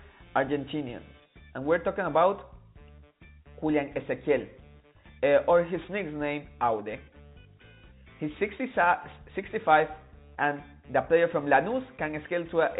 Argentinian, and we're talking about Julian Ezequiel, uh, or his nickname Aude. He's 60, 65 and the player from Lanús can scale to a